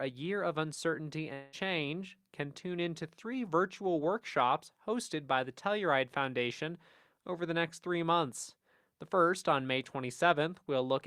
a year of uncertainty change can tune into three virtual workshops hosted by the Telluride Foundation over the next three months. The first, on May 27th, will look